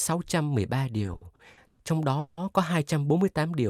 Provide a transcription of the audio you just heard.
613 điều, trong đó có 248 điều